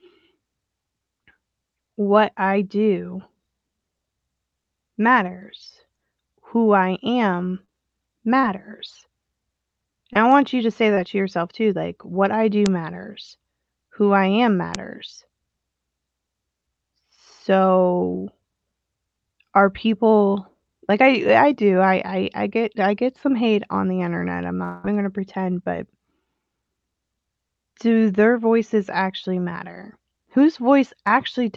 what I do matters. Who I am matters. And I want you to say that to yourself too like, what I do matters. Who I am matters. So are people like I I do I, I I get I get some hate on the internet. I'm not even going to pretend, but do their voices actually matter? Whose voice actually